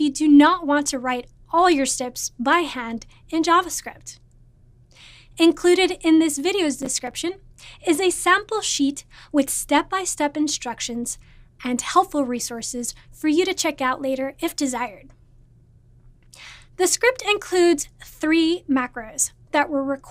you do not want to write all your steps by hand in JavaScript. Included in this video's description is a sample sheet with step-by-step -step instructions and helpful resources for you to check out later if desired. The script includes three macros that were